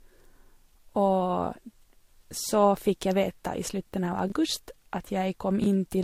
Og så fikk jeg vite i slutten av august at jeg kom inn